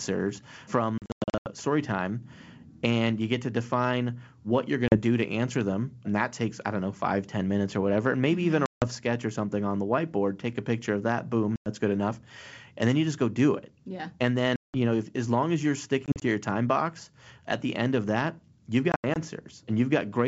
answers from the story time and you get to define what you're going do to answer them and that takes i don't know five ten minutes or whatever and maybe even a sketch or something on the whiteboard take a picture of that boom that's good enough and then you just go do it yeah and then you know if, as long as you're sticking to your time box at the end of that you've got answers and you've got great